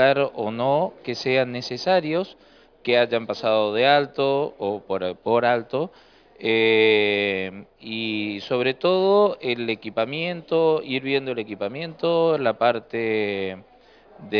o no que sean necesarios, que hayan pasado de alto o por, alto, eh, y sobre todo el equipamiento, ir viendo el equipamiento, la parte de